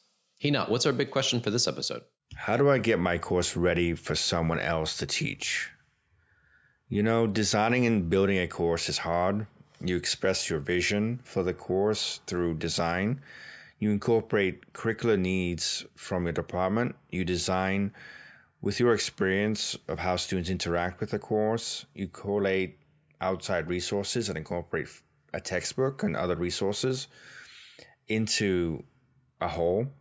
Hey, Nat, what's our big question for this episode? How do I get my course ready for someone else to teach? You know, designing and building a course is hard. You express your vision for the course through design. You incorporate curricular needs from your department. You design with your experience of how students interact with the course, you collate outside resources and incorporate a textbook and other resources into a whole.